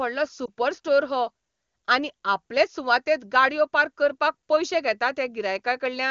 व्हडलो super store हो, आनी आपलेच सुवातेंत गाडयो पार्क करपाक पयशे घेतात हे गिरायकांकडल्यान?